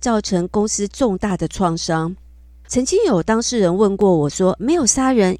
造成公司重大的创伤。曾经有当事人问过我说：“没有杀人